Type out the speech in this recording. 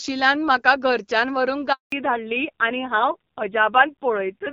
अशिलान म्हाका घराच्यान व्हरूंक गाडी धाडली आनी हांव अजापान पळयतच